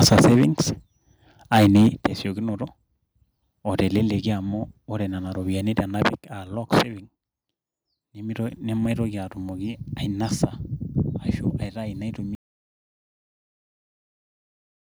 savings ainei tesiokunoto o teleleki amu ore nonaropiyani tanapika anaa lock savings naitoki atumoki ainasa aitau naitumia